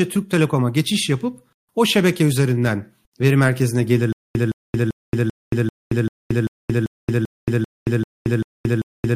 Türk Telekom'a geçiş yapıp o şebeke üzerinden veri merkezine gelirlerdi. interneti